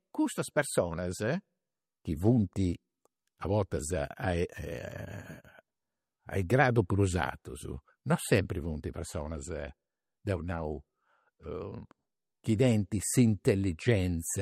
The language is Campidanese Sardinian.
custas personas chi funt, a bortas, a is gradus prus artus, non sempri funt personas, deu nau, chi tenint s'intelligenza